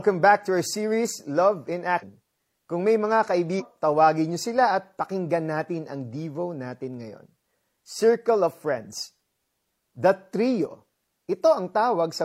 Welcome back to our series, Love in Action. Kung may mga kaibigan tawagin niyo sila at pakinggan natin ang Devo natin ngayon. Circle of Friends. The Trio. Ito ang tawag sa